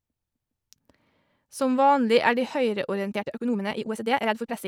Som vanlig er de høyreorienterte økonomene i OECD redd for «presset»